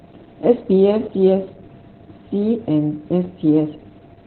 S P F C S C and S T S